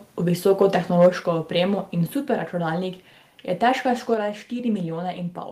v visokotehnološko opremo in superračunalnik je težka skoraj štiri milijone in pol.